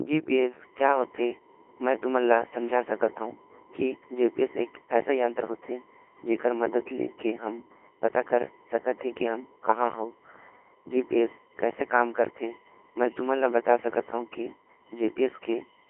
जीपीएस क होते मै तुमान ल समझा सकत हो। जीपीएस एक ऐसा यंत्र होते जेकर मदद लेकर पता कर सकत हे। के हम कहा हो जीपीएस कैसे कम करते मै तुमान ल बता सकत हू। की जीपीएस